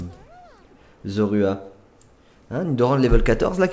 Zorua. Nidoran hein, level 14 là qui